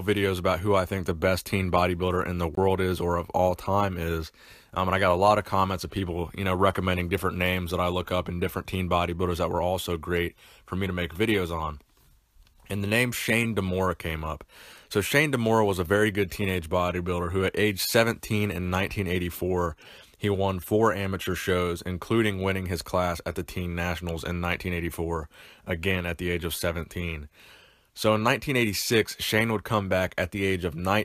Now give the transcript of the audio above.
videos about who I think the best teen bodybuilder in the world is or of all time is. Um, and I got a lot of comments of people, you know, recommending different names that I look up and different teen bodybuilders that were also great for me to make videos on. And the name Shane Dimora came up. So Shane Dimora was a very good teenage bodybuilder who at age 17 in 1984 he won four amateur shows, including winning his class at the Teen Nationals in 1984, again at the age of 17. So in 1986, Shane would come back at the age of